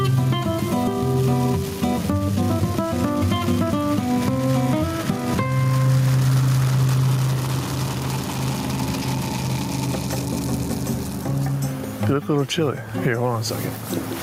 You look a little chilly. Here, hold on a second.